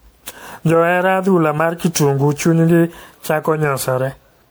Johera adhula mar kitungu chuny gi chako nyosore .